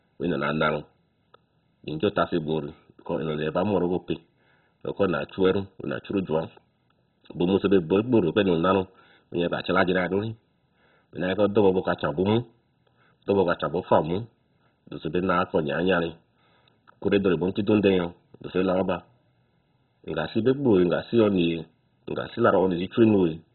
e nanne naru bay injo tai soigbere nonne bay moru wey go kpe oko na chueru ro nay chury juan bo mosobo chueru eko nne naru nye ca challa juaruely. binae Ka chan abo mmu, dobo ka chan abo ofar nmu dock okume ayani ocurry abo dorm intato deen see labi oba inga see abo ekpo, inga see onnee ooo, inga see arrio unẽẽ aelere see chu enueh.